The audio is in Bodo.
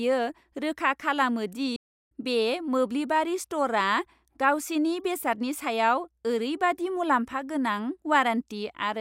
बेयो रोखा खालामो दि बे मोब्लिबारि स्ट'रआ गावसिनि बेसादनि सायाव ओरैबादि मुलाम्फा गोनां वारेन्टी आरो